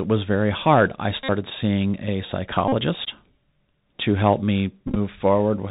it was very hard i started seeing a psychologist to help me move forward with